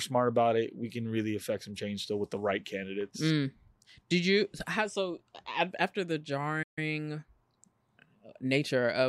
smart about it, we can really affect some change still with the right candidates. Mm. Did you so after the jarring uh, nature of